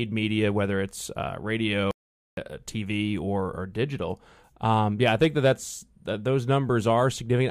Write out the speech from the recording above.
media, whether it's uh, radio, uh, TV, or, or digital. Um, yeah, I think that that's that those numbers are significant.